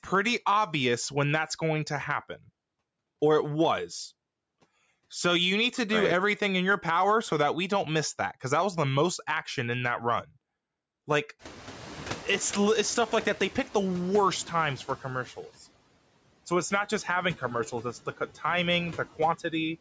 pretty obvious when that's going to happen, or it was. So you need to do right. everything in your power so that we don't miss that because that was the most action in that run. Like it's it's stuff like that. They pick the worst times for commercials, so it's not just having commercials. It's the timing, the quantity.